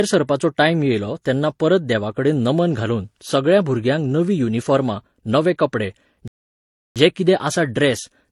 सरपाचो time येयलो तेन्ना परत देवाकडेन नमन घालून, सगळ्या भुरग्यांक नवीं युनिफॉर्मां, नवे कपडे, जे कितें आसा ड्रॅस,